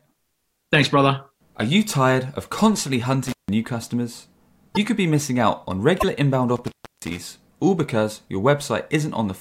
Thanks, brother. Are you tired of constantly hunting new customers? You could be missing out on regular inbound opportunities all because your website isn't on the